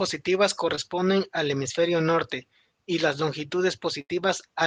positivas corresponden al hemisferio norte, y las longitudes positivas al